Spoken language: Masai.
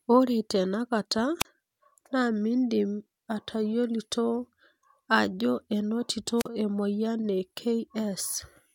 ore tena kata, na mindim atayiolito ajo enotito emoyian e KS.